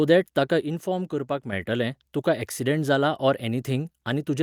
that ताका inform करपाक मेळटलें, तुका एक्सिडेंट जाला ऑर एनीथिंग, आनी तुजें